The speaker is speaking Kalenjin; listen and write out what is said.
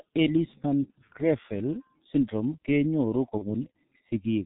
Ellis Van Creveld syndrome kenyoru kobun sigiik